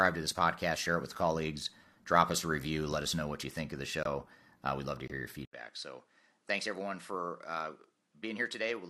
to this podcast, share it with colleagues, drop us a review, let us know what you think of the show. Uh, we'd love to hear your feedback. So thanks everyone for uh, being here today. We we'll